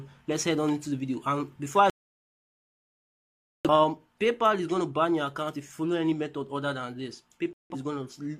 let's head on into the video. And before I Um, PayPal is going to ban your account if you follow any method other than this. PayPal is going to